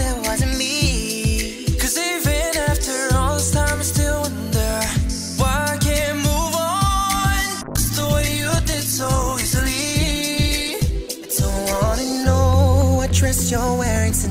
dress you're wearing